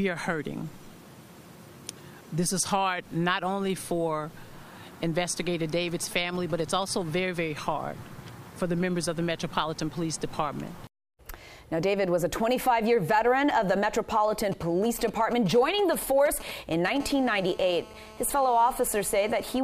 are hurting. This is hard not only for Investigator David's family, but it's also very, very hard for the members of the Metropolitan Police Department. Now, David was a 25 year veteran of the Metropolitan Police Department, joining the force in 1998. His fellow officers say that he